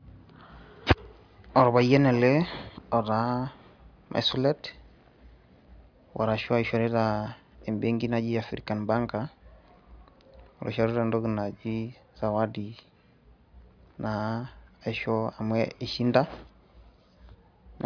Orpayian ele otaa maisulet arashu oishorita embenki naji African Banker oishorita entoki naji zawadi naa aisho amu ishinda